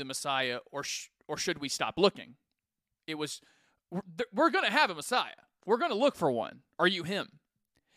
the Messiah, or, sh- or should we stop looking? It was, We're going to have a Messiah. We're going to look for one. Are you him?